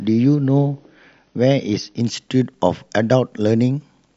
do you know where is Institute of Adult Learning